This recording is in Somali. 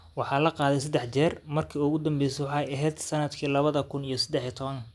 Waxaa la qaaday saddex jeer, markii ugu dambeysay waxay ahayd sanadkii lawadha kun iyo sedex iyo tawan.